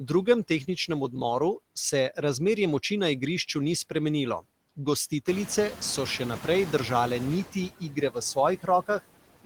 drugem tehničnem odmoru se razmerje moči na igrišču ni spremenilo, gostiteljice so še naprej držale niti igre v svojih rokah